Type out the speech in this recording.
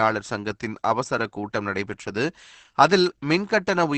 சங்கத்தின் அவசர கூட்டம் நடைபெற்றது அதில் மின்கட்டண